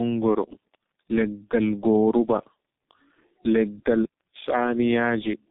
mongoro leggal goruɓa leggal samiyaaje